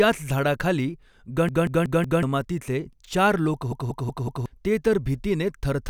त्याच झाडाखाली गण्डकमृग जमातीचे चार लोक होते, ते तर भीतीने थरथर